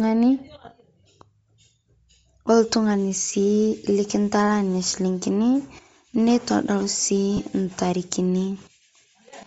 oltungani, oltungani sii likintaala niana shilingini, nitodolu sii intarikini.